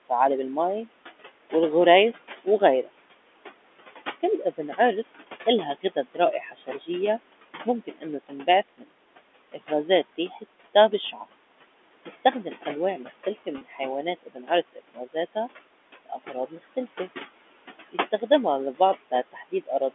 وثعالب المي، والغُرير وغيرا. كِل إبن عرِس إلها غِدد رائحة شرجيّة مُمكن إنّو تنبعث مِنا إفرازات ريحتا بشعة، بتستخدم أنواع مِخْتلفة من حيوانات إبن عرِس إفرازاتا لأغراض مِختلفة بيستخدما البعض لتحديد